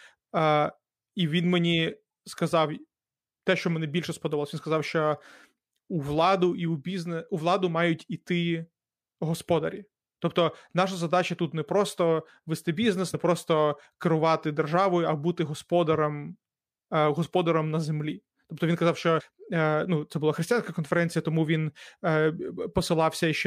І він мені сказав те, що мені більше сподобалось. Він сказав, що у владу і у бізнес у владу мають іти господарі. Тобто, наша задача тут не просто вести бізнес, не просто керувати державою, а бути господарем, е, господаром на землі. Тобто він казав, що е, ну, це була християнська конференція, тому він е, посилався ще